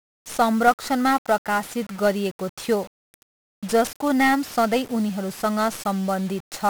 संरक्षणमा प्रकाशित गरिएको थियो, जसको नाम सधैँ उनीहरूसँग सम्बन्धित छ।